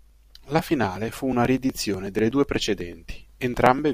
La finale fu una riedizione delle due precedenti, entrambe